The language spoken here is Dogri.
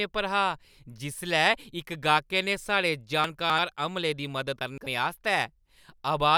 पर हा जिसलै इक गाह्कै ने साढ़े जानकार अमले दी मदद आस्तै आभार